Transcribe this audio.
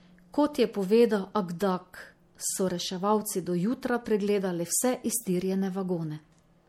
Kot je povedal Akdag, so reševalci do jutra pregledali vse iztirjene vagone.